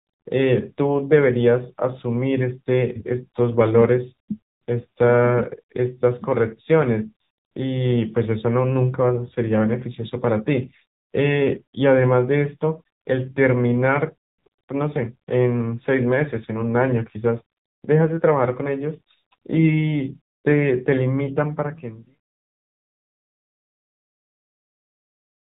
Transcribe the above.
eh, tú deberías asumir este, estos valores, esta, estas correcciones y pues eso no, nunca va a- sería beneficioso para ti. Eh, y además de esto, el terminar, pues, no sé, en seis meses, en un año quizás, dejas de trabajar con ellos y... Te, te limitan para que en 10 años no puedas vender artículos electrónicos Creo que,